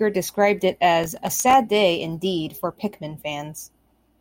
described it as a "sad day indeed for "Pikmin" fans".